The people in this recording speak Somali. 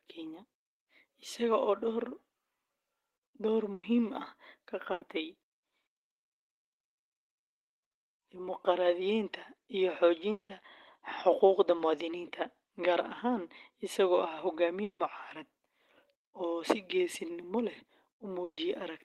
Kenya, isaga oo door muhiim ah ka qaatay dimuqraadiyeynta iyo xoojinta xuquuqda muwaadiniinta, gaar ahaan isagoo ahaa hogaamiye mucaarad oo si geesinimo leh u muujiyey